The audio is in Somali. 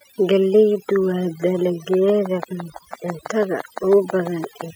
Galleydu waa dalagyada cuntada ugu badan ee